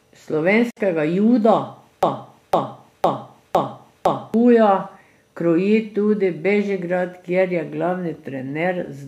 slovenskega juda kroji tudi Bežigrad, kjer je glavni trener